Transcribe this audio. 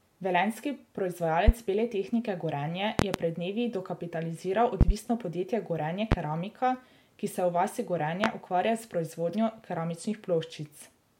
Velenjski proizvajalec bele tehnike Gorenje je pred dnevi dokapitaliziral odvisno podjetje Gorenje Keramika, ki se v vasi Gorenje ukvarja z proizvodnjo keramičnih ploščic.